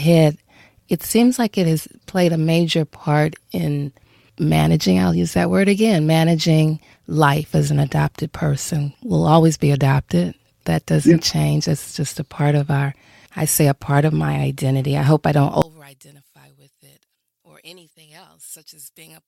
head, it seems like it has played a major part in managing, I'll use that word again, managing life as an adopted person. We'll always be adopted. That doesn't yeah. change. That's just a part of our, I say, a part of my identity. I hope I don't over identify with it or anything else, such as being a